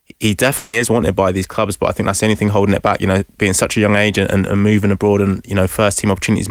he definitely is wanted by these clubs, but I think that's the only thing holding it back. You know, being such a young age and, and, moving abroad, and you know, first team opportunities